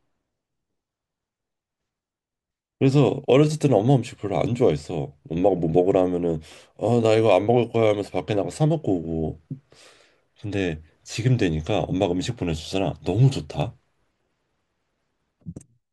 그래서 어렸을 때는 엄마 음식 별로 안 좋아했어. 엄마가 뭐 먹으라 하면은 어 나 이거 안 먹을 거야 하면서 밖에 나가 사 먹고 오고. 근데 지금 되니까 엄마가 음식 보내주잖아. 너무 좋다.